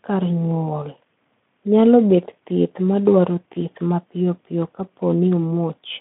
kar nyuok nyalo bet thieth ma dwaro thieth mapio pio ka po ni omuoch